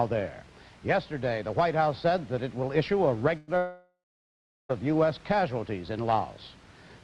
there. Yesterday, the White House said that it will issue a regular, of U.S. casualties in Laos.